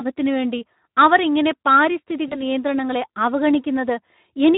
ലാഭത്തിനുവേണ്ടി അവർ ഇങ്ങനെ പാരിസ്ഥിതിക നിയന്ത്രണങ്ങളെ അവഗണിക്കുന്നത്